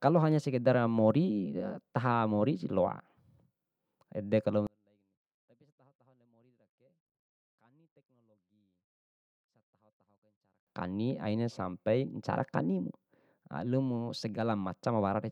kalo hanya sekedara mori, taha morisi loa, ede kalo ndaini tapi setaho tahona morira ake, kani teknologi, setaho tahon kaim cara kani aina sampe, ncara kanimu, alumu segala maca mawaraka